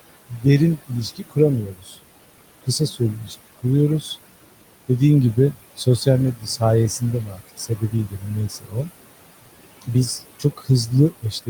derin ilişki kuramıyoruz. Kısa süreli ilişki kuruyoruz. Dediğin gibi sosyal medya sayesinde mi artık sebebiyle mi neyse o biz çok hızlı